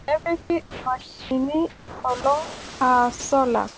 Nepiki imachinini enkolong' aa sola